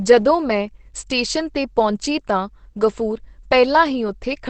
ਜਦੋਂ ਮੈਂ ਸਟੇਸ਼ਨ ਤੇ ਪਹੁੰਚੀ ਤਾਂ ਗ਼ਫੂਰ ਪਹਿਲਾਂ ਹੀ ਉੱਥੇ